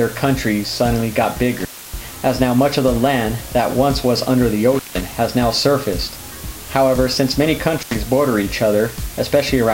their countries suddenly got bigger, as now much of the land that once was under the has now surfaced, However, since many countries border each other, especially around